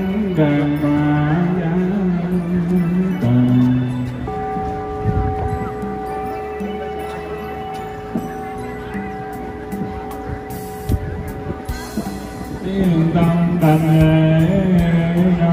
Yên tâm đành lễ